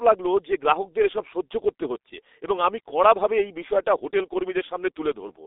লাগলো যে গ্রাহকদের এসব সহ্য করতে হচ্ছে এবং আমি কড়াভাবে এই বিষয়টা হোটেল কর্মীদের সামনে তুলে ধরব